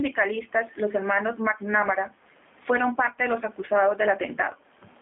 sindicalistas, los hermanos McNamara, fueron parte de los acusados del atentado.